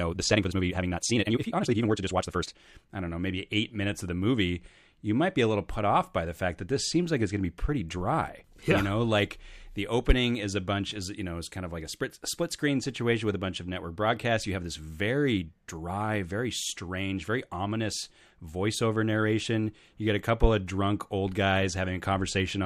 know the setting for this movie, having not seen it, and you if you honestly, if you even were to just watch the first, I don't know, maybe eight minutes of the movie, you might be a little put off by the fact that this seems like it's going to be pretty dry. Yeah. You know, like the opening is a bunch is you know is kind of like a split split screen situation with a bunch of network broadcasts. You have this very dry, very strange, very ominous voiceover narration. You get a couple of drunk old guys having a conversation